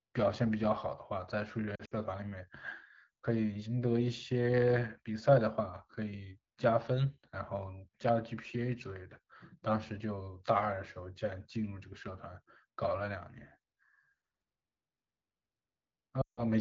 表现比较好的话，在数学社团里面可以赢得一些比赛的话，可以加分，然后加 GPA 之类的。当时就大二的时候，进进入这个社团，搞了两年。呃，没